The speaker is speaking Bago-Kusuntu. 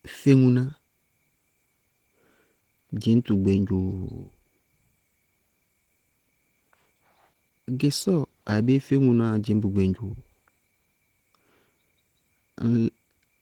féŋuná dzɩñ tʋ gbeŋdzoo? Gɩsɔɔ abéé féŋunáá dzɩñ bʋ gbeŋdzoo? Ŋŋ